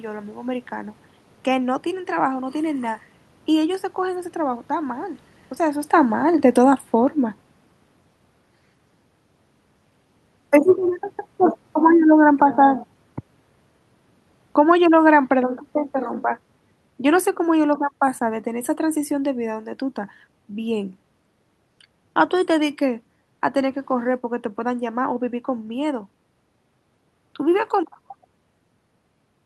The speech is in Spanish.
ellos, los mismos americanos, que no tienen trabajo, no tienen nada, y ellos se cogen ese trabajo, está mal. O sea, eso está mal, de todas formas. Eso Es que yo no ¿Cómo ellos logran pasar? ¿Cómo ellos logran, perdón que te interrumpa? Yo no sé cómo ellos logran pasar de tener esa transición de vida donde tú estás bien, a tú y te di que a tener que correr porque te puedan llamar o vivir con miedo. Tú vives con